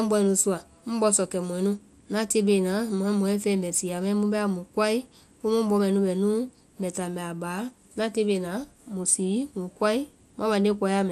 ŋ bɔɛ nu sua, ŋ bɔ sɔkɛ mɔɛ nu, ŋna tie bee na, mɔ mɔɛ fɛɛ mbɛ táa muĩ sii muĩ koa, komu ŋ bɔ mɛɛ nu bɛ núu, mbɛ táa mbɛ a baa, ŋna tie bee na muĩ sii, muĩ koe, muã bande koea mbɛ